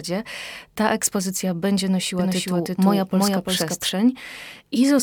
Ta ekspozycja będzie nosiła tytuł Moja Polska Przestrzeń i